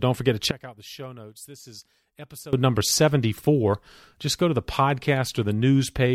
don't forget to check out the show notes. This is episode number 74. Just go to the podcast or the news page